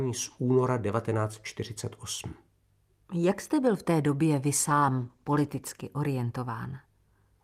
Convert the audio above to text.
z února 1948. Jak jste byl v té době vy sám politicky orientován?